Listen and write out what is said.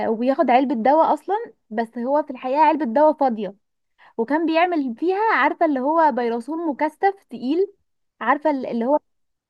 وبياخد علبة دواء أصلا بس هو في الحقيقة علبة دواء فاضية وكان بيعمل فيها عارفة اللي هو بيروسول مكثف تقيل عارفة ال- اللي هو